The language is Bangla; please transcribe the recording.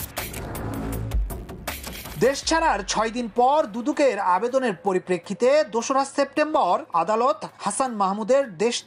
দেশ ছাড়ার ছয় দিন পর দুদুকের আবেদনের পরিপ্রেক্ষিতে দোসরা সেপ্টেম্বর আদালত হাসান মাহমুদের দেশ